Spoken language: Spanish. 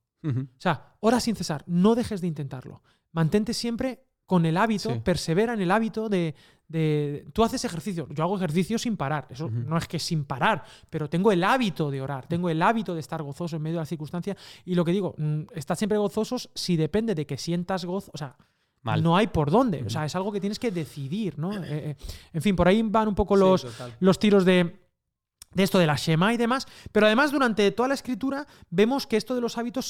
O sea, orar sin cesar, no dejes de intentarlo. Mantente siempre con el hábito, persevera en el hábito de, Tú haces ejercicio, yo hago ejercicio sin parar, eso no es que sin parar, pero tengo el hábito de orar, tengo el hábito de estar gozoso en medio de la circunstancia. y lo que digo, mm, estás siempre gozosos si depende de que sientas gozo, o sea... No hay por dónde. O sea, es algo que tienes que decidir, ¿no? Eh, eh, en fin, por ahí van un poco los, los tiros de, de esto de la Shema y demás, pero además durante toda la escritura vemos que esto de los hábitos